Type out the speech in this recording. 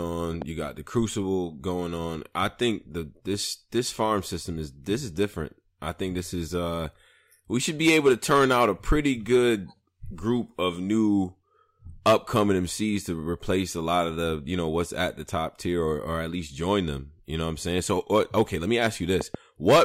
on, you got the crucible going on. I think the this this farm system is this is different. I think this is uh we should be able to turn out a pretty good group of new upcoming MCs to replace a lot of the, you know, what's at the top tier or, or at least join them. You know what I'm saying? So, or, okay, let me ask you this. What